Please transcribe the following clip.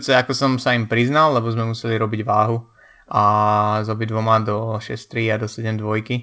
ako som sa im priznal, lebo sme museli robiť váhu a s dvoma do 6.3 a do dvojky.